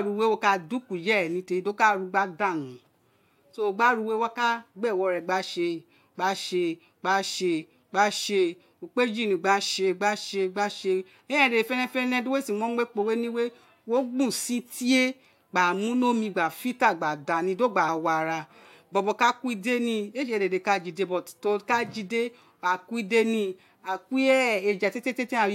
ruwe wo ka di uku jere ni so o gba re wé wo wa ka gba ewo ré gbe sée gbe séè wo kpé jirin gbe se gbe sé ira eran dédé fẹnẹfẹnẹ di uwo éè si mo mu ekpo wé ni wé wo gble sin gba mu ni omi gba filter gba da ni do gbe wo ara bobo ka ko dé éè sé ireyé dede ka jé but to ka je idé ka ko idé mi wo ka ko eja tie tié ghan